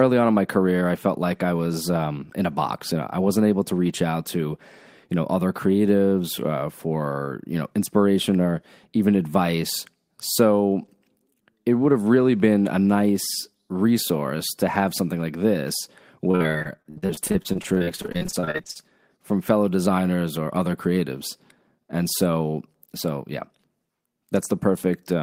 early on in my career, I felt like I was um, in a box. You know, I wasn't able to reach out to, you know, other creatives uh, for, you know, inspiration or even advice. So it would have really been a nice resource to have something like this where there's tips and tricks or insights from fellow designers or other creatives. And so, so yeah, that's the perfect